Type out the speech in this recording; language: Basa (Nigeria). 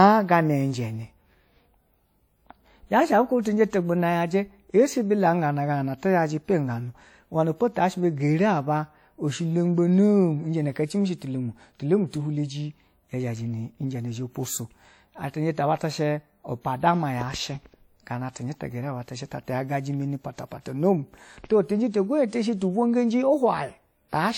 ganaje o yashe ebu kube tivinje taghu yanje erishi bila u̱ganana ahi yeje o wenepo ti yashi ma geri aba eshilo ogbo nom iyene ka simishitosho cinje taba tishɛ upadama yashe gana xinjɛ ti geritishɛ ta tu yaje meni nom pacapace to gei be goyi tuvigeji wenepasha uhwe tashe